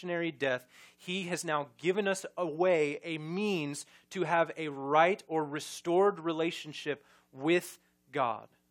death, he has now given us a way, a means to have a right or restored relationship with God